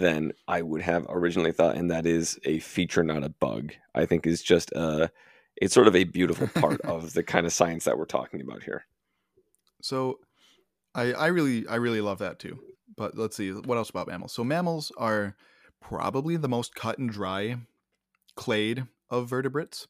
than I would have originally thought, and that is a feature, not a bug. I think is just a uh, it's sort of a beautiful part of the kind of science that we're talking about here. So, I I really I really love that too. But let's see what else about mammals. So mammals are probably the most cut and dry clade of vertebrates